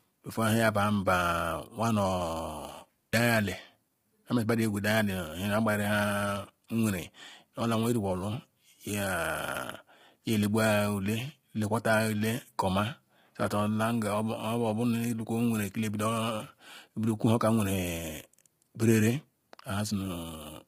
before ahahya ban ban one or anya ali madu ni nhe gbayana nwere ola nwoi eliwo orlu yeah iyelegbuah ule lekwata ule enmah udula nge ilugo nwere nu ibodo kuma okah nwere berele. obu nhiha zina